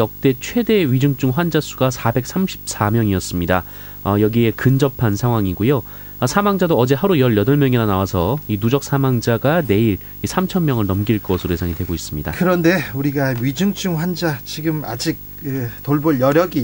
역대 최대 위중증 환자 수가 434명이었습니다. 어, 여기에 근접한 상황이고요. 아, 사망자도 어제 하루 18명이나 나와서 이 누적 사망자가 내일 3,000명을 넘길 것으로 예상이 되고 있습니다. 그런데 우리가 위중증 환자 지금 아직 예, 돌볼 여력이